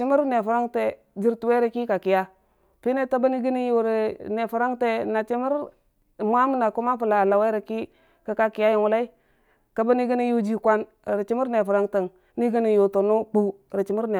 chəmmər ne fu rangte jɨ tuwe rə ki ka kiya fini tənən yigi nən yu nən ne furangte na chəmmər mwam na kumma fulla lauwe ki, kəkka kiyai wullai, kə bə nən yigi nən yu nyui kwan nən na mər ne furangte nən yigi nən yu tə nuu, kwau rə chəmər